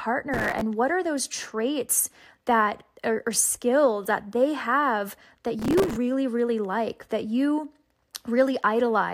partner and what are those traits that or, or skills that they have that you really, really like, that you really idolize?